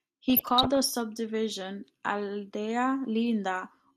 He called the subdivision Aldea Linda